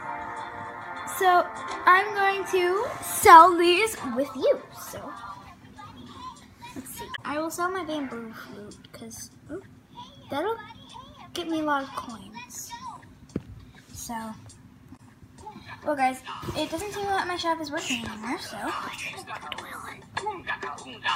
a lot of stuff. Uh, so I'm going to sell these with you. So let's see. I will sell my bamboo flute because. That'll get me a lot of coins. So, well guys, it doesn't seem like my shop is working anymore, so.